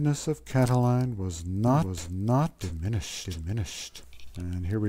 of Catiline was not diminished. And here we've